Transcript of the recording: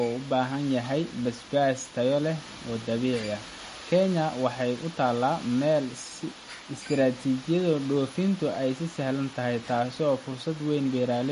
loo baahan yahay basbaas tayo leh oo dabiici ah. Kenya waxay ku taallaa meel istiraatiiji ah oo dhoofintu ay u sahlan tahay, taasoo fursad weyn u ah beeraleyda